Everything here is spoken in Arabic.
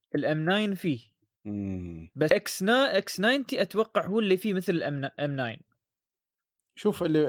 الام 9 فيه مم. بس الاكس نا اكس 90 اتوقع هو اللي فيه مثل الام ام 9 شوف اللي